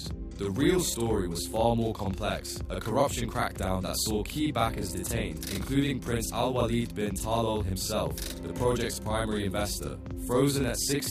The real story was far more complex, a corruption crackdown that saw key backers detained, including Prince Al-Walid bin Talal himself, the project's primary investor. Frozen at 63